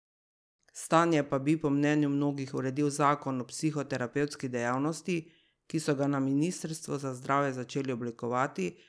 Stanje pa bi, po mnenju mnogih, uredil zakon o psihoterapevtski dejavnosti, ki so ga na ministrstvu za zdravje začeli oblikovati